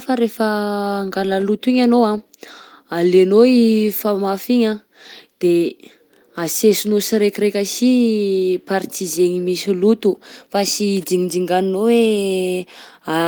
rehefa angala loto igny anao anh, alainao i famafa igny anh de asesinao siraikiraika si partie zaigny misy loto fa sy dingadinganinao hoe